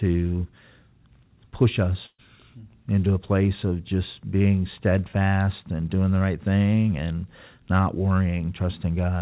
to push us into a place of just being steadfast and doing the right thing and not worrying, trusting God.